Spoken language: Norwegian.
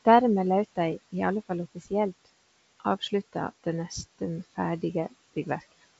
Dermed laut dei - i alle fall offisielt - avslutta det nesten ferdige byggverket.